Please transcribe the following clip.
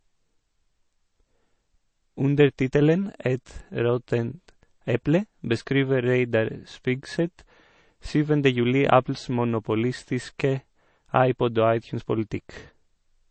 Under tittelen «Et råttent eple» beskriver Reidar Spigseth 7. juli Apples monopolistiske iPod- og iTunes-politikk.